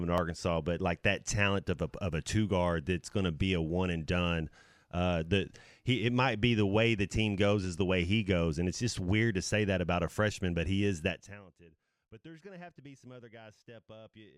to Arkansas, but like that talent of a of a two guard that's going to be a one and done. Uh, he it might be the way the team goes is the way he goes, and it's just weird to say that about a freshman, but he is that talented. But there's going to have to be some other guys step up, and